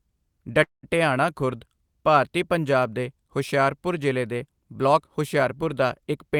ਡਢਿਆਣਾ ਖੁਰਦ ਭਾਰਤੀ ਪੰਜਾਬ ਦੇ ਹੁਸ਼ਿਆਰਪੁਰ ਜ਼ਿਲ੍ਹੇ ਦੇ ਬਲਾਕ ਹੁਸ਼ਿਆਰਪੁਰ ਦਾ ਇੱਕ